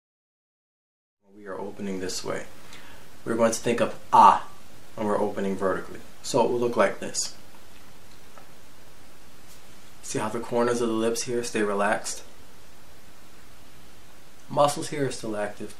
of a vowel sound when we are opening this way. We're going to think of ah when we're opening vertically. So it will look like this. See how the corners of the lips here stay relaxed? Muscles here are still active,